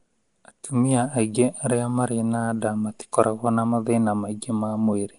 Atumia aingĩ arĩa marĩ na nda matikoragwo na mathĩna maingĩ ma mwĩrĩ.